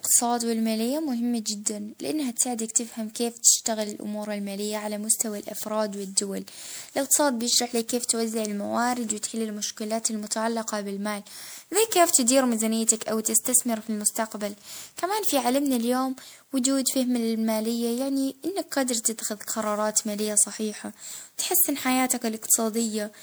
مهم هالبا يعاونك باش تفهم كيف تدير موارد المواردك اه وتخطط لمستقبل.